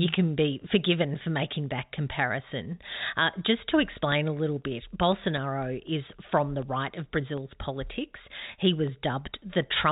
you can be forgiven for making that comparison. Uh, just to explain a little bit, Bolsonaro is from the right of Brazil's politics. He was dubbed the Trump